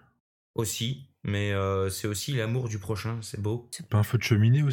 Aussi, mais c'est aussi l'amour du prochain, c'est beau. C'est pas un feu de cheminée